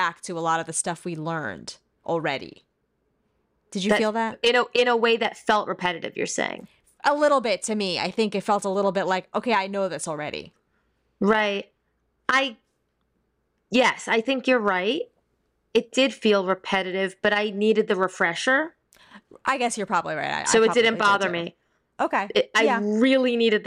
back to a lot of the stuff we learned already. Did you that, feel that in a in a way that felt repetitive? You're saying a little bit to me. I think it felt a little bit like okay, I know this already. Right. I, yes, I think you're right. It did feel repetitive, but I needed the refresher. I guess you're probably right. I, so I it didn't bother did me. Okay. It, I yeah. really needed